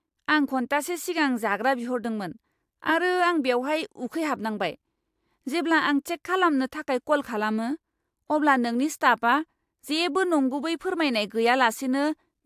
आं घन्टासे सिगां जाग्रा बिहरदोंमोन, आरो आं बेवहाय उखैहाबनांबाय। जेब्ला आं चेक खालामनो थाखाय कल खालामो, अब्ला नोंनि स्टाफआ जेबो नंगुबै फोरमायनाय गैयालासेनो